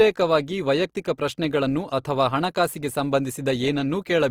ಅತಿರೇಕವಾಗಿ ವೈಯಕ್ತಿಕ ಪ್ರಶ್ನೆಗಳನ್ನು ಅಥವಾ ಹಣಕಾಸಿಗೆ ಸಂಬಂಧಿಸಿದ ಏನನ್ನೂ